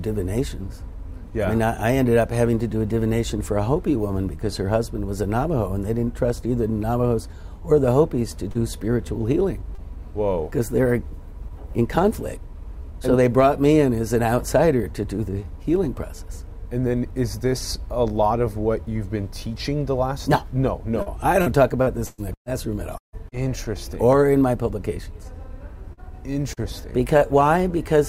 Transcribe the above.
divinations. Yeah. I I, I, ended up having to do a divination for a Hopi woman because her husband was a Navajo, and they didn't trust either the Navajos or the Hopis to do spiritual healing. Whoa. Because they're in conflict. So and they brought me in as an outsider to do the healing process. And then is this a lot of what you've been teaching the last? No. No, no. no I don't talk about this in the classroom at all. Interesting. Or in my publications. Interesting. Because why? Because